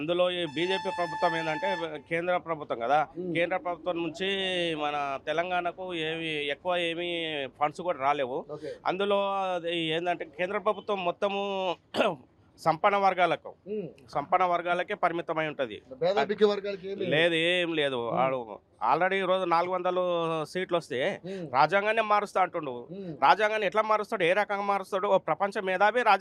అందులో ఈ బీజేపీ ప్రభుత్వం ఏంటంటే కేంద్ర ప్రభుత్వం కదా కేంద్ర ప్రభుత్వం నుంచి మన తెలంగాణకు ఏమి ఎక్కువ ఏమి ఫండ్స్ కూడా రాలేవు అందులో ఏంటంటే కేంద్ర ప్రభుత్వం మొత్తము సంపన్న వర్గాలకు సంపన్న వర్గాలకే పరిమితమై ఉంటుంది లేదు ఏం లేదు వాడు ఆల్రెడీ ఈరోజు నాలుగు వందలు సీట్లు వస్తే రాజ్యాంగాన్ని మారుస్తా అంటుండు రాజ్యాంగాన్ని ఎట్లా మారుస్తాడు ఏ రకంగా మారుస్తాడు ఓ ప్రపంచ మేధావి